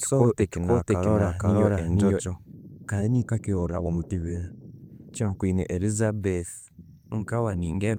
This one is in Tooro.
Ekisoro ekukoto ekyanakarora niyo enjonjo, kandi nka kirora omukibira ekya queen elizabeth, nkaba nengenda